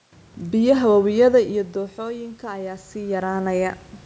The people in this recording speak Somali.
Biyaha wabiyada iyo dooxooyinka ayaa sii yaraanaya.